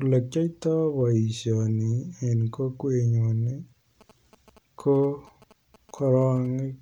Ole kiyoito boisioni en kokwenyun ko korok